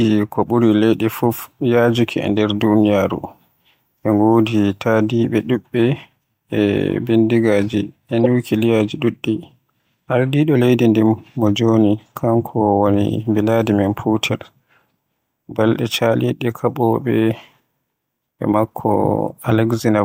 ko ɓuri leydi fuf yajuki e nder duniyaaru. Be ngodi tadiɓe ɗuɓɓe e bindigaaji e nukiliyaaji ɗuɗɗe. Ardiɗo leydi ndin mo joni kanko woni Vladimir Putin. Balɗe chaliɗe kaɓowo e maakko Alexy